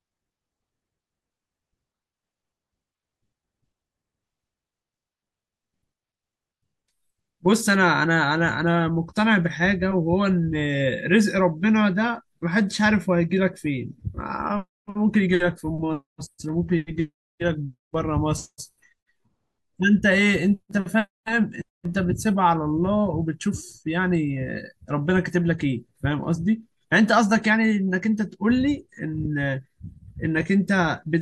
بص انا انا انا انا مقتنع بحاجه وهو ان رزق ربنا ده محدش عارف هو هيجيلك فين آه، ممكن يجيلك في مصر ممكن يجيلك بره مصر انت ايه انت فاهم انت بتسيبها على الله وبتشوف يعني آه، ربنا كاتب لك ايه فاهم قصدي يعني انت قصدك يعني انك انت تقول لي ان انك انت